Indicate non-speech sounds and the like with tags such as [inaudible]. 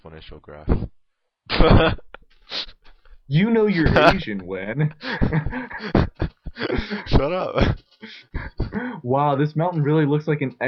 exponential graph. You know you're [laughs] Asian when. [laughs] Shut up. [laughs] Wow, this mountain really looks like an